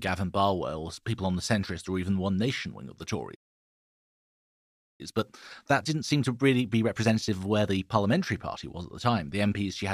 Gavin Barwell, people on the centrist or even One Nation wing of the Tories, but that didn't seem to really be representative of where the parliamentary party was at the time, the MPs she had